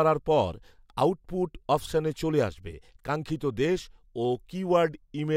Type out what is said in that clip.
কারার পর আঊটপুট অপশনে চলে আসবে কাঙ্খিত দেশ ও কীওয়ার্ড ইমেইল